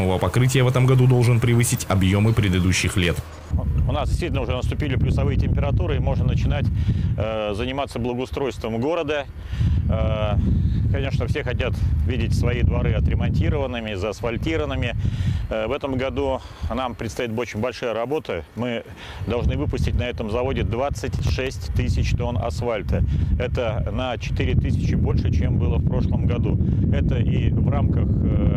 покрытия в этом году должен превысить объемы предыдущих лет. У нас действительно уже наступили плюсовые температуры, и можно начинать э, заниматься благоустройством города. Э, Конечно, все хотят видеть свои дворы отремонтированными, заасфальтированными. Э, в этом году нам предстоит очень большая работа. Мы должны выпустить на этом заводе 26 тысяч тонн асфальта. Это на 4 тысячи больше, чем было в прошлом году. Это и в рамках э,